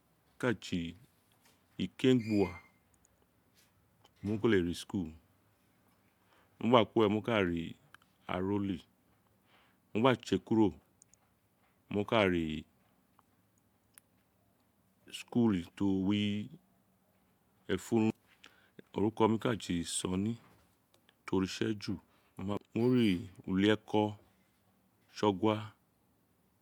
ka tsi ikengbuwa mo ke le ri ulieko mo gba ku we mo ka ri arolly mo gba tse kuro mo ka ri ulieko ti o wi effurun oruko mi ka tsi sunny toritseju mabiaku mo ri ulieko tsogua